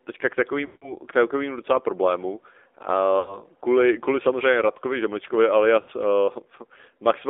teďka k takovému, k takovému docela problému, a kvůli, kvůli samozřejmě Radkovi Žemličkovi alias uh, Maxwellovi